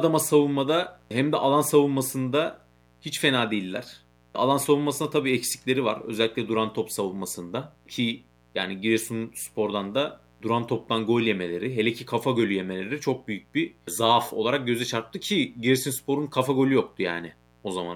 adama savunmada hem de alan savunmasında hiç fena değiller. Alan savunmasında tabii eksikleri var. Özellikle duran top savunmasında. Ki yani Giresun Spor'dan da duran toptan gol yemeleri, hele ki kafa golü yemeleri çok büyük bir zaaf olarak göze çarptı ki Giresun Spor'un kafa golü yoktu yani o zamana